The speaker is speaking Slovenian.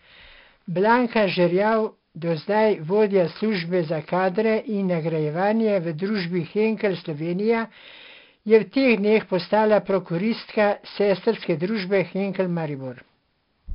Blanka Žerjav, do zdaj vodja službe za kadre in nagrajevanje v družbi Henkel Slovenija, je v teh dneh postala prokuristka sestrske družbe Henkel Maribor.